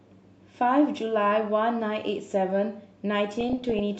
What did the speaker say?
five July one nine eight seven nineteen twenty